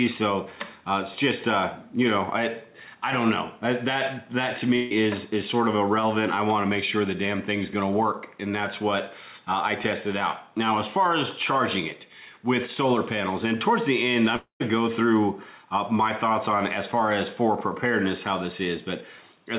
so uh, it's just, uh, you know, I I don't know. That, that, that to me is, is sort of irrelevant. I want to make sure the damn thing's going to work. And that's what uh, I tested out. Now, as far as charging it with solar panels, and towards the end, I'm to go through uh, my thoughts on as far as for preparedness, how this is. But as